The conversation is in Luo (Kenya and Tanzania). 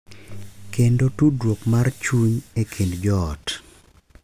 Kendo tudruok mar chuny e kind jo ot.